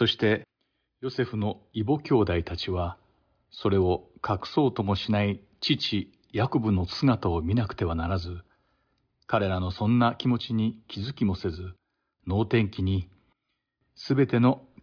して、ヨセフの異母兄弟たちは、それを隠そうともしない父、ヤコブの姿を見なくてはならず、彼らのそんな気持ちに気づきもせず、脳天気にすべての